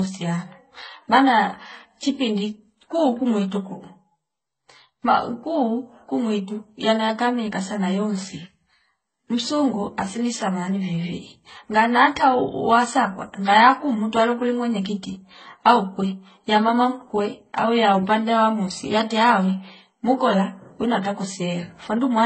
mahusiano manaya chipindi kuuku mwituku maa ukuu kumwitu yanoyaka minikasa nayonsi msungu asinisa mani vwivwi nganata uwasakwa ngaya kumutwa aluku kule mwenyekiti aukwi ya mama mkwe au ya upande wa mosi yate awe mukola wina takosiela fandu